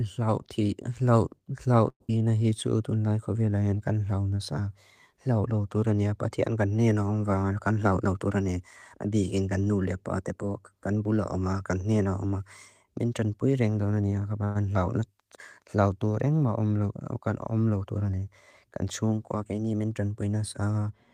Thlauti na hi tsu utun lai kovela hen kan thlau na saa. Thlau thlau thura ni apa ti an kan ne na oma kan thlau thlau thura ni. Abi igin kan nu liapa tepo kan bula oma kan ne na oma. Men tran pui reng dauna ni apa kan thlau thura eng ma om lo thura ni. Kan tsu ng kua ke ngi men tran pui na saa.